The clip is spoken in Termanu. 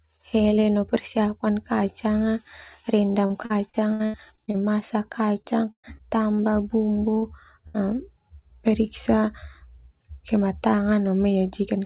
Hele no persiapkan kacang, rendam kacang, memasak kacang, tambah bumbu, periksa kematangan no menyajikan